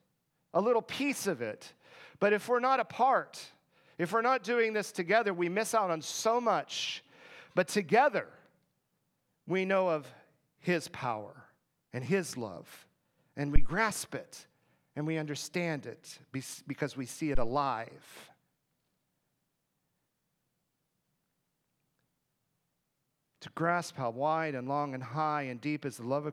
a little piece of it, but if we're not apart, if we're not doing this together, we miss out on so much. But together, we know of His power and His love, and we grasp it and we understand it because we see it alive. To grasp how wide and long and high and deep is the love of